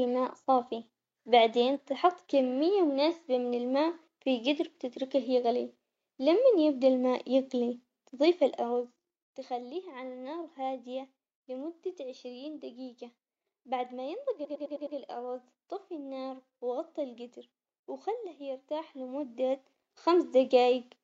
الماء صافي، بعدين تحط كمية مناسبة من الماء في قدر وتتركه يغلي، لمن يبدا الماء يغلي تضيف الأرز تخليه على نار هادية لمدة عشرين دقيقة، بعد ما ينضج الأرز طفي النار وغطي القجر وخله يرتاح لمجة خمس دقايق